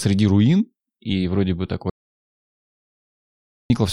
среди руин, и вроде бы такой возникла